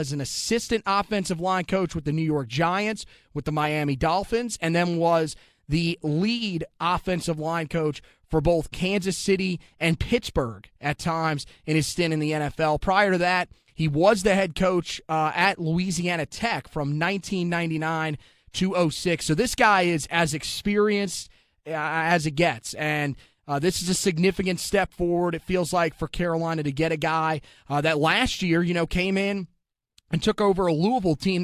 as an assistant offensive line coach with the New York Giants, with the Miami Dolphins, and then was the lead offensive line coach for both Kansas City and Pittsburgh at times in his stint in the NFL. Prior to that, he was the head coach uh, at Louisiana Tech from 1999 206. So this guy is as experienced uh, as it gets. And uh, this is a significant step forward, it feels like, for Carolina to get a guy uh, that last year, you know, came in and took over a Louisville team